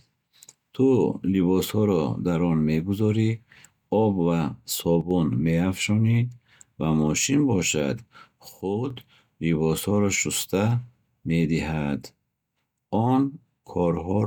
Ту либосҳоро дар он мегузорӣ, об ва собун меафшонӣ, ва мошин бошад худ либосҳоро шуста медиҳад. Он корҳоро